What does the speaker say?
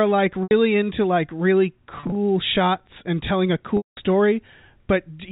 like really into like really cool shots and telling a cool story but